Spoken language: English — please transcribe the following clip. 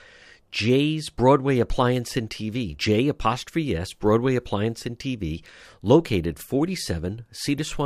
J's Broadway Appliance and TV. J apostrophe S Broadway Appliance and TV, located 47 Cedar Swamp